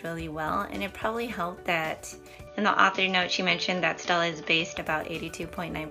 really well, and it probably helped that in the author note she mentioned that Stella is based about 82.9%